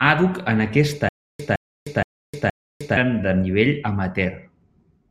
Àdhuc en aquesta eren de nivell amateur.